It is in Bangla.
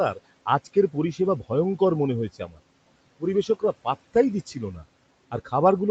আজকের পরিষেবা ভয়ঙ্কর মনে হয়েছে আমার। পরিবেশকরা পাত্তাই দিচ্ছিল না, আর খাবারগুলো